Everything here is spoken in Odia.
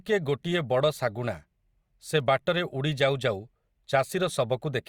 ଗୋଟିଏ ବଡ଼ଶାଗୁଣା, ସେ ବାଟରେ ଉଡ଼ି ଯାଉ ଯାଉ, ଚାଷୀର ଶବକୁ